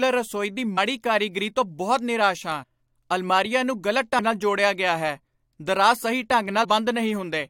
ਰਸੋਈ ਦੀ ਮਾੜੀ ਕਾਰੀਗਰੀ ਤੋਂ ਬਹੁਤ ਨਿਰਾਸ਼ ਹਾਂ। ਅਲਮਾਰੀਆਂ ਨੂੰ ਗਲਤ ਢੰਗ ਨਾਲ ਜੋੜਿਆ ਗਿਆ ਹੈ, ਦਰਾਜ਼ ਸਹੀ ਢੰਗ ਨਾਲ ਬੰਦ ਨਹੀਂ ਹੁੰਦੇ,